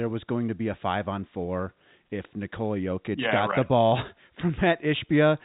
was going to be a five on four if Nikola Jokic yeah, got right. the ball from Matt Ishbia.